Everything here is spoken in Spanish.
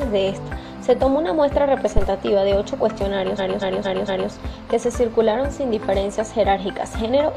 de esta. Se tomó una muestra representativa de 8 cuestionarios que se circularon sin diferencias jerárquicas, género